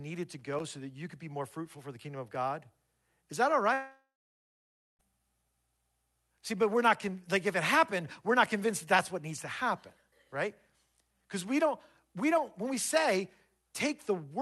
needed to go so that you could be more fruitful for the kingdom of God, is that all right? See, but we're not, con- like, if it happened, we're not convinced that that's what needs to happen, right? Because we don't, we don't, when we say, take the